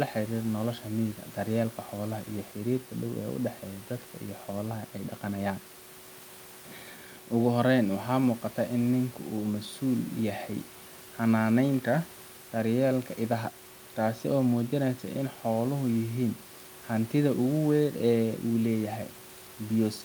la xiriira nolosha miyiga, daryeelka xoolaha, iyo xiriirka dhow ee u dhexeeya dadka iyo xoolaha ay dhaqanayan. Ugu horreyn, waxaa muuqata in ninku uu ka masuul yahay xanaaneynta iyo daryeelka idaha, taasoo muujinaysa in xooluhu yihiin hantida ugu weyn ee uu leeyahay. Biyo